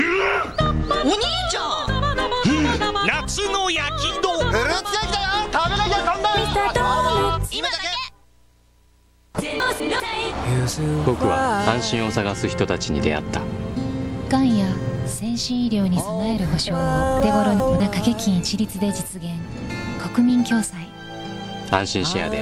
ん、お兄ちゃん、うん、夏の焼き戸フルーツ僕は安心を探す人たちに出会ったがんや先進医療に備える保障をお手頃な掛け金一律で実現国民共済安心シェアで